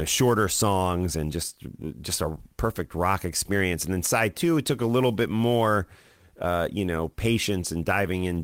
shorter songs and just just a perfect rock experience and then side two it took a little bit more uh, you know patience and diving in